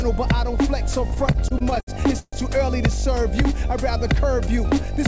but I don't flex or front too much. It's too early to serve you. I'd rather curve you. This